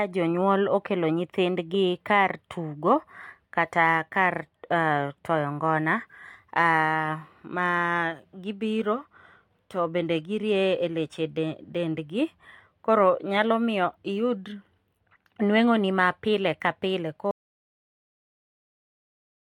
jonyuol okelo nyithindgi kar tugo kata kar toyo ngona, ma gibiro to bende girieye leche dengi, koro nyalo miyo iyud nweng'oni mapile ka pile ko